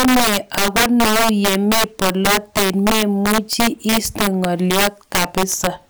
nemie ako neu yemi bolotet memuche iste ngolyot kabisa.